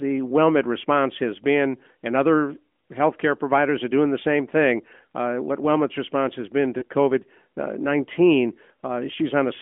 the WellMed response has been and other healthcare providers are doing the same thing. Uh, what WellMed's response has been to COVID uh, 19. Uh, she's on a